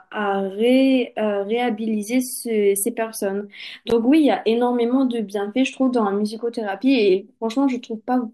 à ré- euh, réhabiliter ce- ces personnes. Donc oui, il y a énormément de bienfaits, je trouve, dans la musicothérapie et franchement, je trouve pas